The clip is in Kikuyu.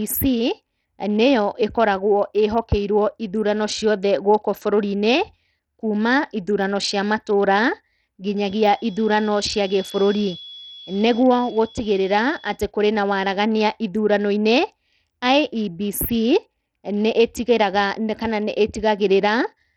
nĩ yo ĩkoragwo ĩhokeirwo ithurano ciothe gũkũ bũrũri-inĩ, kuuma ithurano cia matũra nginyagia ithurano cia gĩbũrũri. Nĩguo gũtigĩrĩra atĩ kũrĩ na waaragania ithurano-inĩ, IEBC nĩ ĩtigĩraga kana nĩ ĩtigagĩrĩra